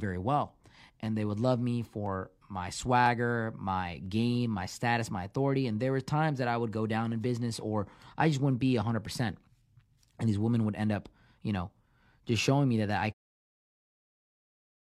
very well. And they would love me for my swagger, my game, my status, my authority. And there were times that I would go down in business or I just wouldn't be 100%. And these women would end up, you know, just showing me that, that I can rely on them.